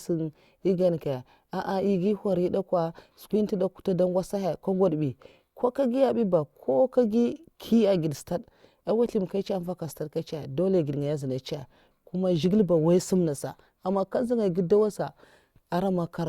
sai nka è gan nkè? Èh ghi nhwari ndèkwa skwi ntèndèkwa ndè nzlibiya nbi skwi ntè dè kwa' mtè dèy nkwasahèya nkè ngwoda bi ko nkè giya bi ba, nko nkè gi nkiya ègèd staad nwuzlèm ngatsa mvaka nstaad nkècha'a dolè gèdngaya azhuna ncaa'kuma zhigilè ba nwoy sam nasa aman nkè nzhyè ngai gèdèwasa ngèd ngayaazhunè nrèzlna ara man nkè